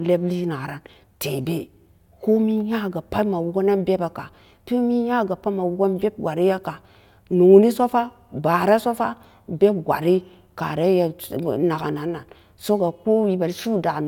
lep lee na ran ma tee bee komee nyaga pat e ma woken tebee komiya ga pat wukénen beb bee kan a wokenne beb wari a kan noni so fa baura so fa beb wari karan e ma naken nan-nan suli da